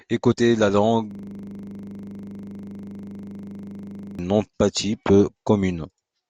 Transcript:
Écouter la langue une empathie peu communes.